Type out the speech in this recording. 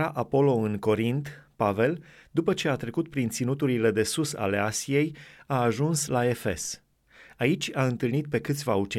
Apollo în Corint, Pavel, după ce a trecut prin ținuturile de sus ale Asiei, a ajuns la Efes. Aici a întâlnit pe câțiva ucenici